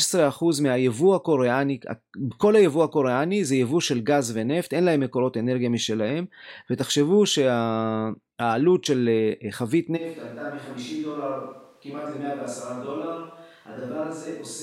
15% מהיבוא הקוריאני, כל היבוא הקוריאני זה יבוא של גז ונפט, אין להם מקורות אנרגיה משלהם, ותחשבו שהעלות של אה, חבית נפט עלתה מ-50 דולר כמעט ל-110 דולר. הדבר הזה עושה